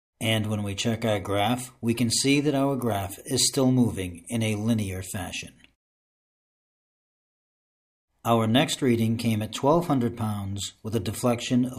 And when we check our graph, we can see that our graph is still moving in a linear fashion. Our next reading came at 1,200 pounds with a deflection of